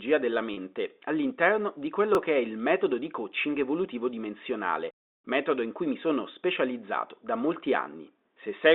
della mente, all'interno di quello che è il metodo di coaching evolutivo dimensionale, metodo in cui mi sono specializzato da molti anni. Se sei